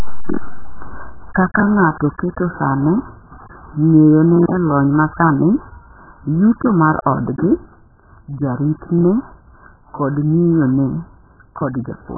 kaka ng'ato keto sane ,ng'eyo ne e lony masani, yuto mar odgi , jaritne kod ngiyo ne kod japuonj